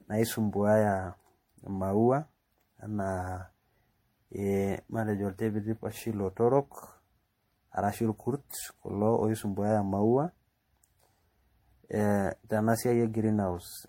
naisumbuaya maua anaa iltipitip arashu ilotorok arashu ilkurt kulo oisumbuaya maua tena siai e greenhouse